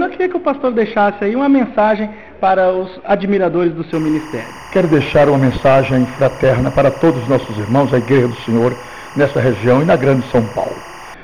eu queria que o pastor deixasse aí uma mensagem para os admiradores do seu ministério. Quero deixar uma mensagem fraterna para todos os nossos irmãos, a Igreja do Senhor, nessa região e na Grande São Paulo.